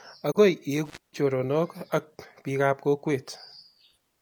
agoi ieku choronok ak biik ab kokwet